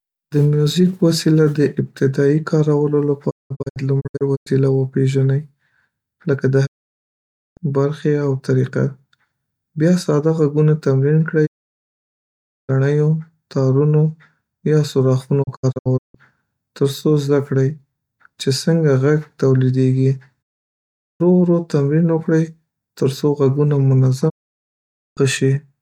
د میوزیک وسیله د ابتدايي کارولو لپاره باید لومړی وسیله وپېژنئ، لکه د برخې او طریقه، بیا ساده غږونه تمرین کړئ، تڼیو، تارونو یا سوراخونو کارول، تر څو زده کړئ چې څنګه غږ تولیدېږي ورو ورو تمرین وکړئ ترڅو غږونه منظم ښه شي.